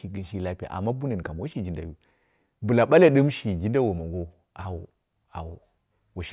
shiginshi lapiya, amma bunan washi jindai wui bɨla bale dai shi jinda womongo auwo, auwo washi